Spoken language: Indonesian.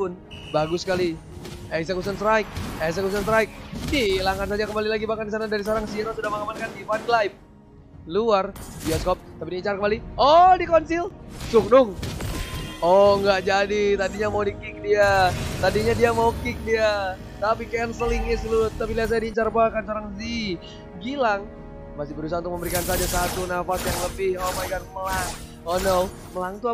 pun. Bagus sekali. Execution eh, strike, execution eh, strike. Dihilangkan saja kembali lagi bahkan di sana dari sarang Siro sudah mengamankan di Van Clive. Luar bioskop, tapi diincar kembali. Oh, dikonsil. dong. Oh, nggak jadi. Tadinya mau di kick dia. Tadinya dia mau kick dia. Tapi canceling is lu. Tapi lihat saya diincar bahkan sarang Z. Gilang masih berusaha untuk memberikan saja satu nafas yang lebih. Oh my god, melang. Oh no, melang itu